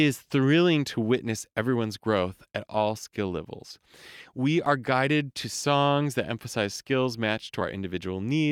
thrilling to witness everyone's growth at all skill levels. We are guided to songs that emphasize skills matched to our individual needs.